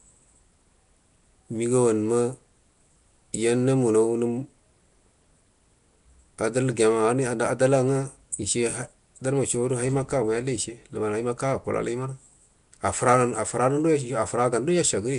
migawan ma yannakunau nwn adalgiyama wanu adala nga ishe danma sho gudo hai makka mamu yalle ishe imman hai makka akulalaj maru affura-affuram do-yashagu affarando. Yashaguri